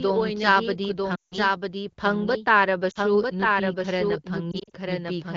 ꯑꯣꯏꯅꯗꯤ ꯈꯨꯗꯣꯡꯆꯥꯕꯗꯤ ꯐꯪꯢ, ꯐꯪꯕ ꯇꯥꯔꯕꯁꯨ ꯅꯨꯄꯤ ꯈꯔꯅ ꯐꯪꯏ ꯅꯨꯄꯤ